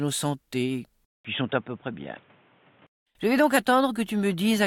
nos santé, qui sont à peu près bien. Je vais donc attendre que tu me dises à